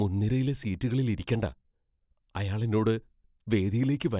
മുൻനിരയിലെ സീറ്റുകളിൽ ഇരിക്കണ്ട. അയാൾ എന്നോട് വേദിയിലേക്ക്